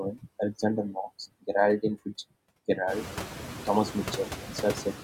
Alexander Knox, Geraldine Fitzgerald, Thomas Mitchell and Sir Cedric